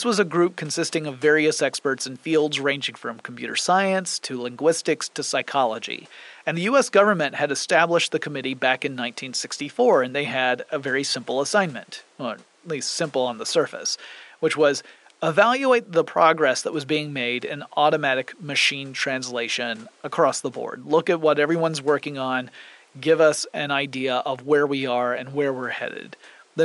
was a group consisting of various experts in fields ranging from computer science to linguistics to psychology. And the US government had established the committee back in 1964, and they had a very simple assignment, or at least simple on the surface, which was evaluate the progress that was being made in automatic machine translation across the board. Look at what everyone's working on give us an idea of where we are and where we're headed. The